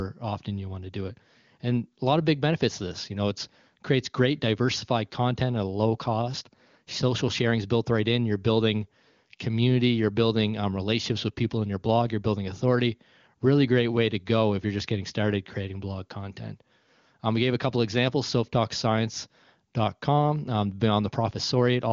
often you want to do it. And a lot of big benefits to this. You know, it creates great diversified content at a low cost. Social sharing is built right in. You're building community, you're building um, relationships with people in your blog, you're building authority, really great way to go if you're just getting started creating blog content. Um, we gave a couple examples, sophtalksscience.com, um, Beyond the Professoriate, all